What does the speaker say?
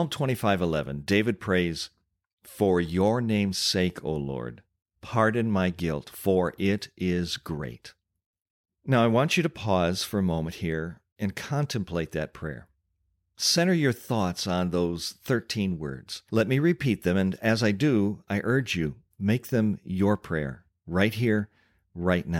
25:11, David prays, "For your name's sake, O Lord, pardon my guilt, for it is great." Now I want you to pause for a moment here and contemplate that prayer. Center your thoughts on those 13 words. Let me repeat them, and as I do, I urge you Make them your prayer right here, right